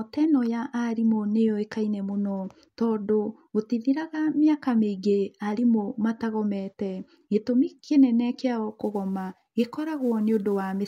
ta ĩno ya arimũ nĩyũikaine mũno tondũ, gũtĩthiraga mĩaka mĩingi arimũ matagomete. Gĩtũmi kĩnene kĩao kũgoma gĩkoragwa nĩũndũ wa